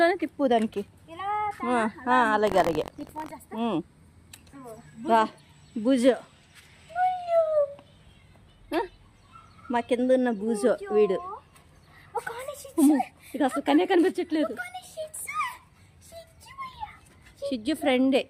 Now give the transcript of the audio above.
తిప్పు దానికి అలాగే అలాగే రా బూజో మా కింద ఉన్న బూజో వీడు ఇక అసలు కనే కనిపించట్లేదు షిజ్జు ఫ్రెండే